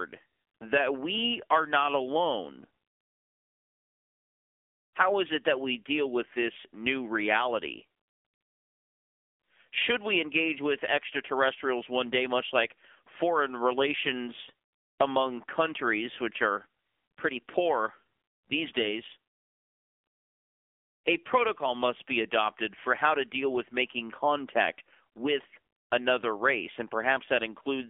that we are not alone, how is it that we deal with this new reality? Should we engage with extraterrestrials one day, much like foreign relations among countries, which are pretty poor these days? A protocol must be adopted for how to deal with making contact with another race. And perhaps that includes